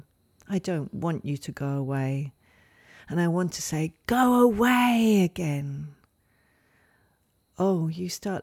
I don't want you to go away. And I want to say, Go away again. Oh, you start